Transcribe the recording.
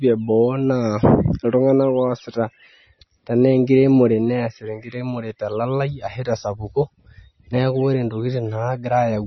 eboo naa iltung'anak oosita tenaa enkiremore nees tenkiremore telalai ashuu tesapuko neeku ore intokitin naagira aayau